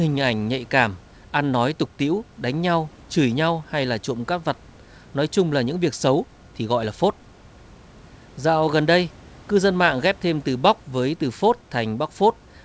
hình ảnh nhạy cảm, ăn nói tục tĩu, đánh nhau, chửi nhau hay là trộm cắp vặt. Nói chung là những việc xấu thì gọi là phốt. Dạo gần đây, Cư dân mạng ghép thêm từ bóc với từ phốt thành bóc phốt,